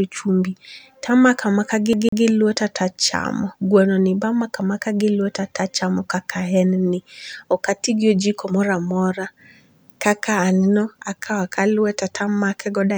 e chumbi to amako amaka gi lweta to achamo, gwenoni be amaka amaka gi lweta to achamo achamoa kamaeni, okati gi ojiko mora mora kaka anno akawo kawa lueta tamake godo